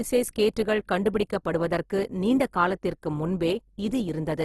ஸ்கேட்டுகள் கண்டுபிடிக்கப்படுவதற்கு நீண்ட காலத்திற்கு முன்பே இது இருந்தது.